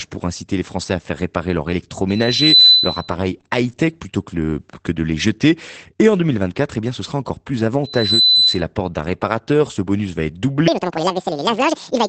pour inciter les Français à faire réparer leur électroménager, leur appareil high-tech plutôt que, le, que de les jeter. Et en 2024, eh bien ce sera encore plus avantageux de pousser la porte d'un réparateur. Ce bonus va être doublé, notamment pour les lave-vaisselle et les lave-linges. Il va